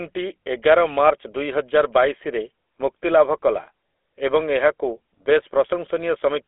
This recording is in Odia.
ଫିଲ୍ମଟି ଏଗାର ମାର୍ଚ୍ଚ ଦୁଇହଜାରବାଇଶରେ ମୁକ୍ତିଲାଭ କଲା ଏବଂ ଏହାକୁ ବେଶ୍ ପ୍ରଶଂସନୀୟ ସମୀକ୍ଷା